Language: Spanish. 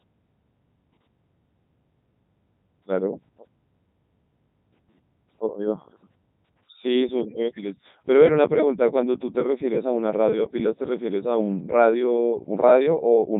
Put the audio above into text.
Claro, obvio. Sí, son muy útiles. Pero a ver, una pregunta, cuando tú te refieres a una radio a pilas, ¿te refieres a un radio, un radio o un